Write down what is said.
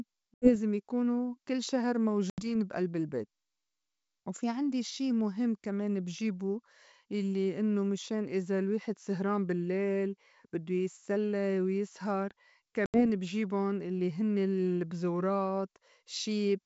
لازم يكونه كل شهر موجودين بألب البيت. وفي عندي شي مُهِم كمان بجيبه يلّي إنّو مِشان إذا الواحد سهران باللّيل بدّو يتسلّى ويسهر كمان بجيبٌ الّي هنّي البزورات، شيبس،